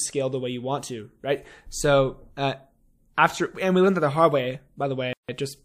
scale the way you want to, right? So uh, after and we learned that the hard way, by the way, just